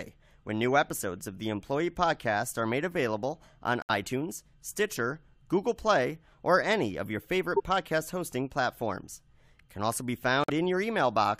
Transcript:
when new episodes of the Employee Podcast are made available on iTunes, Stitcher, Google Play, or any of your favorite podcast hosting platforms. It can also be found in your email box